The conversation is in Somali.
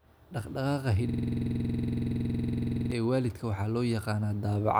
Dhaqdhaqaaqa ee waalidka waxaa loo yaqaannaa daabacaadda